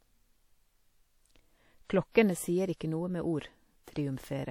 - Klokkene sier ikke noe med ord , triumferer